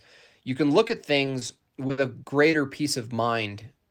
you can look at things with a greater peace of mind,